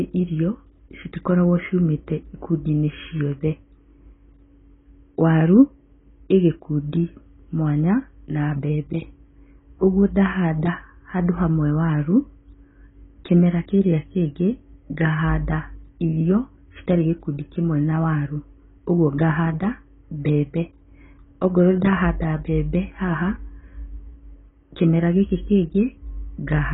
irio citikoragwo ciumĩte ikundi-inĩ ciothe, waru i gĩkĩndu mwanya na mbembe. Ũguo ndahanda handũ hamwe waru kĩmera kĩrĩa kĩngĩ ngahanda irio citarĩ gĩkundi kĩmwe na waru, ũguo ngahanda mbembe. Okorwo ndahanda mbembe haha kĩmera gĩkĩ kĩngĩ ngahanda